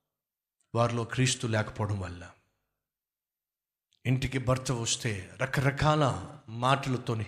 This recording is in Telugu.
వారిలో క్రీస్తు లేకపోవడం వల్ల ఇంటికి భర్త వస్తే రకరకాల మాటలతో